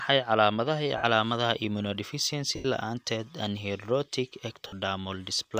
maxay calaamadaha iyo calaamadaha Immunodeficiency la'aanteed anhidrotic ectodermal